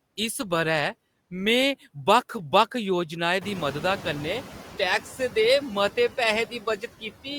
इस बʼरै मैं बक्ख-बक्ख योजनाएं दी मददा कन्नै टैक्स दे मते पैसे दी बचत कीती।